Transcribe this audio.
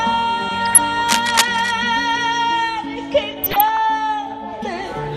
que ya te he